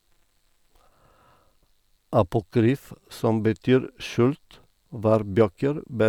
Apokryf, som betyr skjult, var bøker